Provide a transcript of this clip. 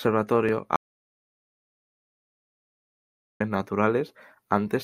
observatorio naturales antes